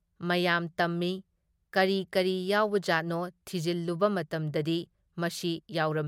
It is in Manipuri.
ꯃꯌꯥꯝ ꯇꯝꯃꯤ, ꯀꯔꯤ ꯀꯔꯤ ꯌꯥꯎꯕꯖꯥꯠꯅꯣ ꯊꯤꯖꯤꯜꯂꯨꯕ ꯃꯇꯝꯗꯗꯤ ꯃꯁꯤ ꯌꯥꯎꯔꯝꯃꯤ꯫